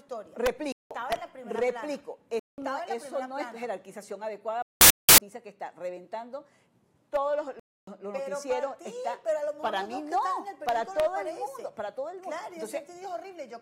historia. Replico. Estaba en la primera replico. Eso no, es jerarquización adecuada noticia que está reventando todos los, los, pero noticieros para para mí no, para todo el mundo, para todo el mundo. Claro, te es horrible. Yo